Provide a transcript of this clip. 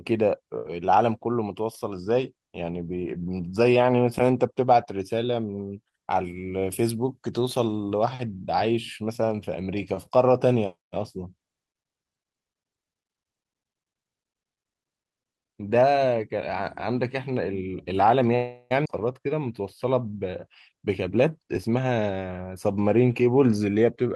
وكده العالم كله متوصل ازاي يعني بي... زي يعني مثلا انت بتبعت رسالة من على الفيسبوك توصل لواحد عايش مثلا في امريكا في قارة تانية اصلا ده ك... ع- عندك احنا ال- العالم يعني والقارات كده متوصلة ب... بكابلات اسمها سبمارين كيبلز اللي هي